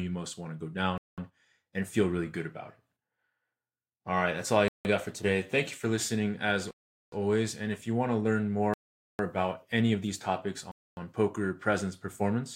you most want to go down and feel really good about it. All right, that's all I got for today. Thank you for listening as always. And if you want to learn more about any of these topics on poker presence performance,